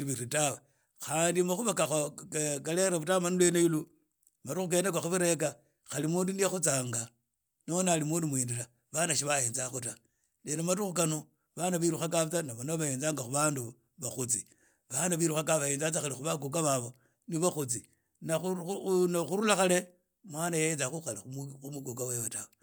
tawe khandi makhuwa kha lera budamanu lwene yilu mudukhu khene kha kwa bira yakha kha maduku kenemundu ni yakhutsanaga kahli ni yali mundu muhindira bana tsi bahenzakhu ta inu madukhu khano bana belukha tsa ni bahenzanga khu bandu bakhutsi bana bahenzatsa ku bakhukha babo bakhutsi na khurula khale mwana yahenza khu khu kuka wewe ta